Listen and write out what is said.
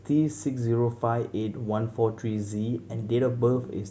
T six zero five eight one four three Z and date of birth is